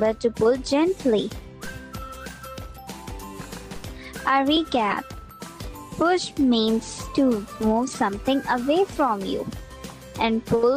to pull gently. A recap Push means to move something away from you, and pull